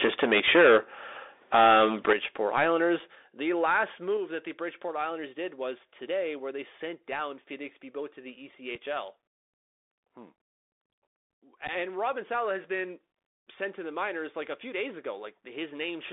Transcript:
just to make sure. Um, Bridgeport Islanders. The last move that the Bridgeport Islanders did was today, where they sent down Felix Bibeau to the ECHL. Hmm. And Robin Salo has been sent to the minors like a few days ago. Like his name should